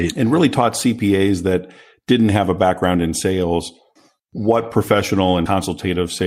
And really taught CPAs that didn't have a background in sales what professional and consultative